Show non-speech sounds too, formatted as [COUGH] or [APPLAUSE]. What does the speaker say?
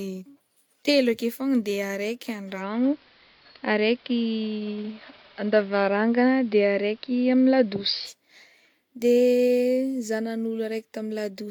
[HESITATION] telo ake fognany, araiky andragno de araiky [HESITATION] andavarangana, de araiky amy ladosy, de [HESITATION] zaho nagnolo araiky tamy ladosy